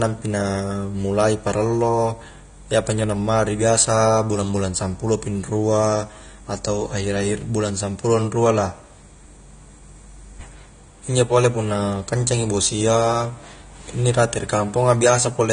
annang pi na mulai parallo iyapa injo nammari biasa bulang-bulang sampulo pi anrua, atau akhir-akhir bulang sampulong rua lah injo pole punna kancangi bosi a inni rate ri kamponga biasa